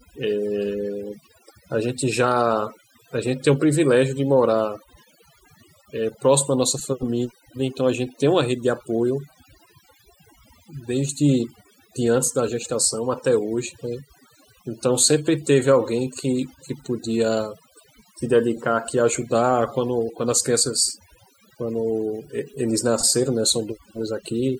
É, a gente já, a gente tem o privilégio de morar é, próximo à nossa família, então a gente tem uma rede de apoio desde de antes da gestação até hoje, né? Então sempre teve alguém que, que podia se dedicar aqui a ajudar quando, quando as crianças, quando e- eles nasceram, né? São dois aqui.